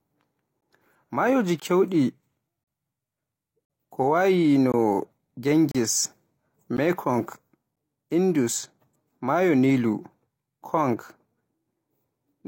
Maayooji keewɗi ko wayi no, Ganges, Mekong, Indus, maayo Niil, Konngo,